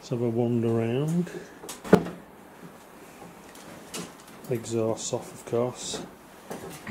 Let's have a wander around. Exhaust off of course.